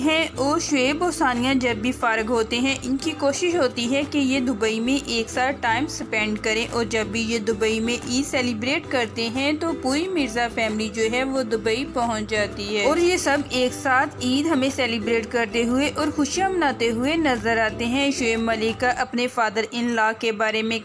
है और शुएब और सानिया जब भी फारग होते हैं इनकी कोशिश होती है कि ये दुबई में एक साथ टाइम स्पेंड करें और जब भी ये दुबई में ईद सेलिब्रेट करते हैं तो पूरी मिर्जा फैमिली जो है वो दुबई पहुँच जाती है और ये सब एक साथ ईद हमें सेलिब्रेट करते हुए और खुशियाँ मनाते हुए नजर आते हैं शुएब मलिक का अपने फादर इन लॉ के बारे में